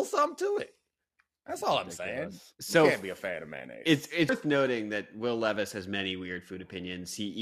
something to it. That's all I'm saying. So can't be a fan of mayonnaise. It's it's worth noting that Will Levis has many weird food opinions. He